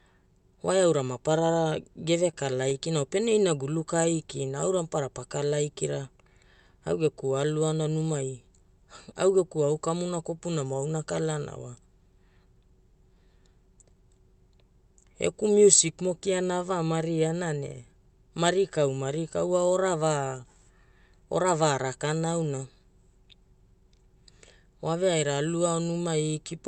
waeaura maparara gevekala aikina o pene inagulu ka aikina aura maparara pakala aikira, au geku aaluaona numai, au geku au kamuna kopunamo auna akalaana wa geku musik mo kiana ava mariana ne marikau marikau wa ora va ora va rakana auna. Waveaira aluao numai